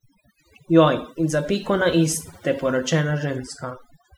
Joj, in za piko na i ste poročena ženska!